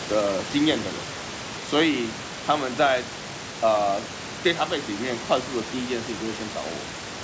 的经验的人，所以他们在呃 database 里面快速的第一件事情就是先找我，